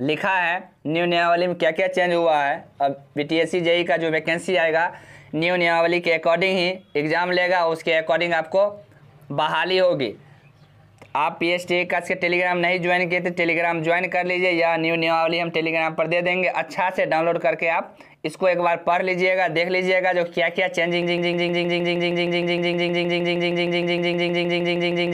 लिखा है न्यू नियमावली में क्या क्या चेंज हुआ है अब B T S C JE का जो वैकेंसी आएगा न्यू नियमावली के अकॉर्डिंग ही एग्ज़ाम लेगा उसके अकॉर्डिंग आपको बहाली होगी आप पी एस टी का टेलीग्राम नहीं ज्वाइन किए थे टेलीग्राम ज्वाइन कर लीजिए या न्यू नियमावली हम टेलीग्राम पर दे देंगे अच्छा से डाउनलोड करके आप इसको एक बार पढ़ लीजिएगा देख लीजिएगा जो क्या क्या चेंजिंग